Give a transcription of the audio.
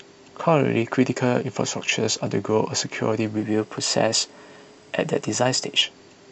currently critical infrastructures undergo a security review process at the design stage